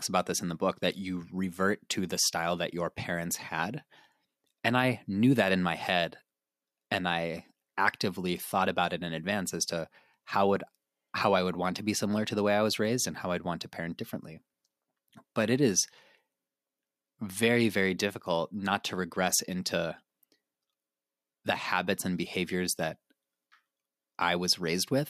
about this in the book that you revert to the style that your parents had. And I knew that in my head. And I actively thought about it in advance as to how would how I would want to be similar to the way I was raised and how I'd want to parent differently. But it is very, very difficult not to regress into the habits and behaviors that I was raised with,